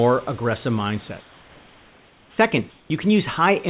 more aggressive mindset. Second, you can use high